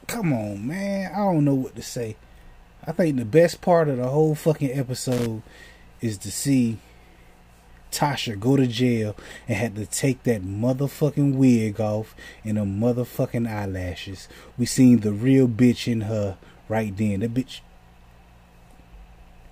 come on, man. I don't know what to say. I think the best part of the whole fucking episode is to see Tasha go to jail and had to take that motherfucking wig off and her motherfucking eyelashes. We seen the real bitch in her right then. That bitch